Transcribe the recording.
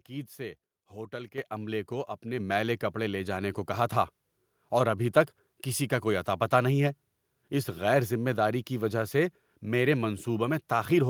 تاکید سے ہوٹل کے عملے کو اپنے میلے کپڑے لے جانے کو کہا تھا، اور ابھی تک کسی کا کوئی اتہ پتہ نہیں ہے۔ اس غیر ذمہ داری کی وجہ سے میرے منصوبوں میں تاخیر ہو